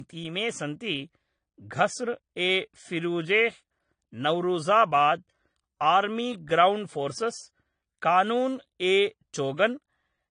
इतीमे सन्ति Ghasr e Firuzeh, Nowruzabad, Army Ground Forces, Qanun e चोगन्,